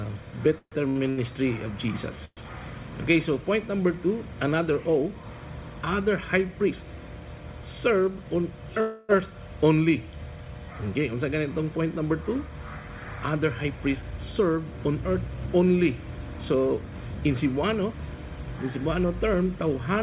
better ministry of Jesus. Okay, so point number 2, another O, other high priest serve on earth only. Okay, unsa ganitong point number 2? Other high priest serve on earth only. So, in Cebuano, in Cebuano term, tawhanong